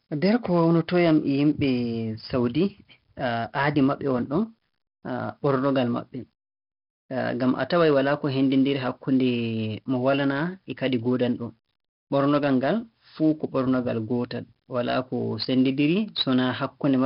Nder ko waawnotoo yam e yimɓe Sawdi, aadi maɓɓe wonɗon. Ɓornogal maɓɓe, ngam a taway walaa ko henndindiri hakkunde mo walanaa e kadi goodanɗo. Ɓornogal ngal fuu ko ɓornogal gootal, walaa ko seerndindiri, so naa hakkunde